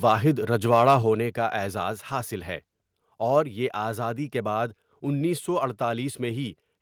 واحد رجواڑہ ہونے کا اعزاز حاصل ہے، اور یہ آزادی کے بعد اُنیسو اٹھتالیس میں ہی